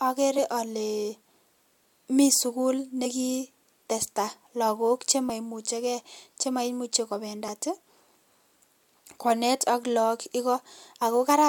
akere alee mi sukul ne kii testa Lagok che moimucheke, chemoimuche kobendat ii konet ak Lagok Iko ako